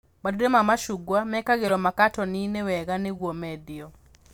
Matunda ma macungwa mekagĩrwo makatoni-inĩ wega nĩguo mendio